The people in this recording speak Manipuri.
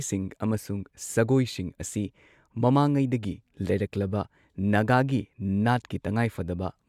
ꯏꯁꯩꯁꯤꯡ ꯑꯃꯁꯨꯡ ꯁꯒꯣꯏꯁꯤꯡ ꯑꯁꯤ ꯃꯃꯥꯡꯉꯩꯗꯒꯤ ꯂꯩꯔꯛꯂꯕ ꯅꯥꯒꯥꯒꯤ ꯅꯥꯠꯀꯤ ꯇꯉꯥꯏꯐꯗꯕ